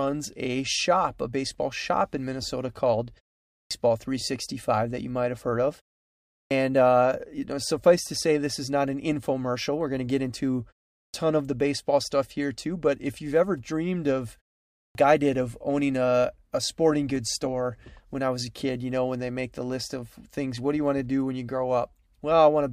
runs a shop, a baseball shop in Minnesota called Baseball 365 that you might have heard of. And uh, you know, suffice to say, this is not an infomercial. We're going to get into ton of the baseball stuff here too. But if you've ever dreamed of, like I did, of owning a, a sporting goods store when I was a kid, you know, when they make the list of things, what do you want to do when you grow up? Well, I want to